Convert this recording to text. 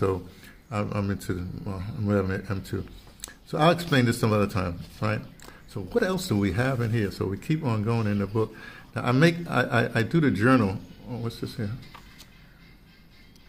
So I'm, I'm into, well, I'm, I'm into so I'll explain this some other time, right? So what else do we have in here? So we keep on going in the book. Now I make I, I, I do the journal. Oh, what's this here?